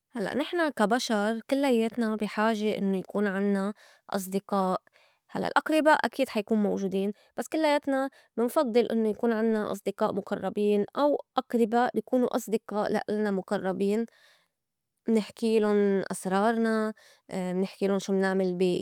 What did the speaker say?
هلّأ نحن كا بشر كلّياتنا بي حاجة إنّو يكون عنّا أصدقاء هلّأ الأقرباء أكيد حا يكون موجودين بس كلّياتنا منفضّل إنّو يكون عنّا أصدقاء مُقرّبين أو أقرباء بي كونو أصدقاء لا إلنا مُقرّبين منحكيلُن أسرارنا، منحكيلُن شو منعمل بي